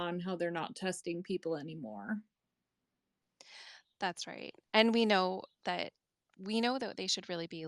on how they're not testing people anymore. That's right. And we know that we know that they should really be